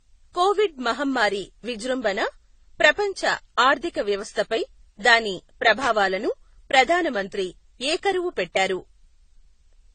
Covid మహమ్మారి విజృంభణ, ప్రపంచ ఆర్థిక వ్యవస్థపై దాని ప్రభావాలను ప్రధానమంత్రి ఏకరువు పెట్టారు.